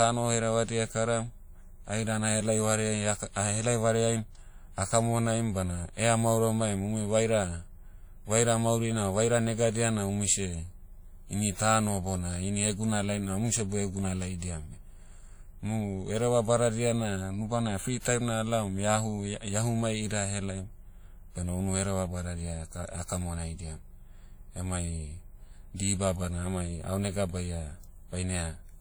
tano herevadia karam. Ai dan a'helai vareai ahak- ah helai vareaim, akamonaim bana eha maoromaim umui vaira- vaira maurina o vaira negadia na umui seh, ini tano bona ini hegunalai na umui seh bohegunalaidiam. Nu hereva badadia na nu bana free time na alaom iahu- ia- iahumai ida a'helaim, bena unu hereva badadia aka- ah kamonaidiam. Emai, diba bana amai aonega baia, baine ha,